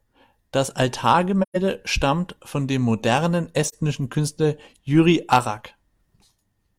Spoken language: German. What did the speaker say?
Das Altargemälde stammt von dem modernen estnischen Künstler Jüri Arrak.